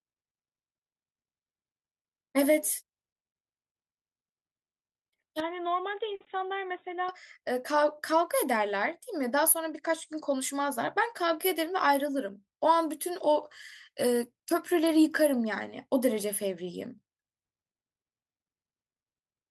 Evet. Yani normalde insanlar mesela e, kav- kavga ederler, değil mi? Daha sonra birkaç gün konuşmazlar. Ben kavga ederim ve ayrılırım. O an bütün o e, köprüleri yıkarım yani. O derece fevriyim.